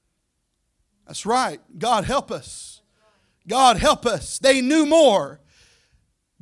That's right. God help us. God help us. They knew more,